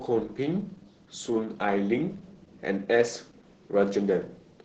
Kwon Ping Soon Ai Ling and S Rajendran